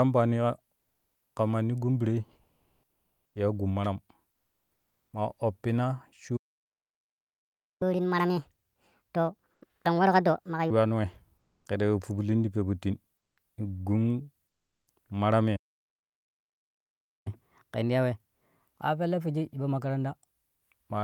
ampani ka ka manni gun biroi ya gun maran ma oppina shorin maran ye to kɛb waru ka doo maƙa yuwoan wɛ ta we fuvulin ti pepittin ti gun maramye ken ti ya we kaa pelle fwiji shiɓo makaranta maa